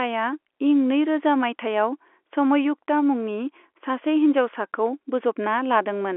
इं नैरोजा माइथायाव समयुक्ता मुंनि सासे हिनजावसाखौ बोजबना लादोंमोन।